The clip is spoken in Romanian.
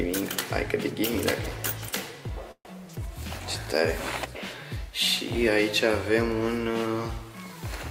gaming, hai că de gaming dacă tare. Și aici avem un uh,